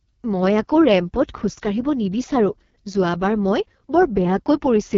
মই আকৌ ৰেম্পত খোজ কাঢ়িব নিবিচাৰোঁ। যোৱাবাৰ মই বৰ বেয়াকৈ পৰিছিলোঁ।